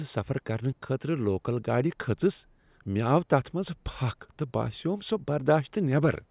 سفر کرنہٕ خٲطرٕ لوکل گاڑِ کھٔژٕس مےٚ آو تتھ منٛز پھکھ تہٕ باسییم سۄ برداشہٕ نیبر۔